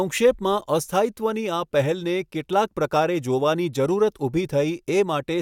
સંક્ષેપમાં અસ્થાયિત્વની આ પહેલને કેટલાક પ્રકારે જોવાની જરૂરત ઊભી થઈ એ માટે